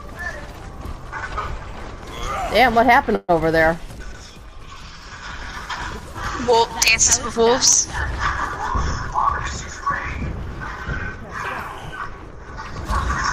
Damn, what happened over there? Well, dances with wolves.